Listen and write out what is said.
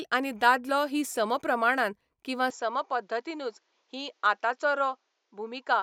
आनी दादलो ही समप्रमाणान किंवा सम पद्दतीनूच हीं आ तांचो रो भुमिका